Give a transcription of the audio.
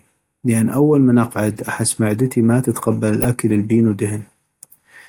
لأن اول من اقعد احس معدتي ما تتقبل الاكل البينو دهن ،